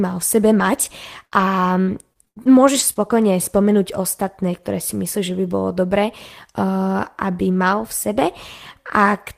mal v sebe mať a mm, môžeš spokojne spomenúť ostatné, ktoré si myslíš, že by bolo dobre, eh, aby mal v sebe, ak